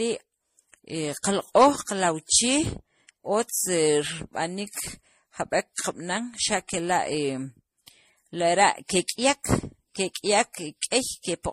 rii' he qaloq'oj qalawchij otz he rib'aniik jab'ek qab'anan xa' kela' he lera' kek'iyek, kek'iyek k'ey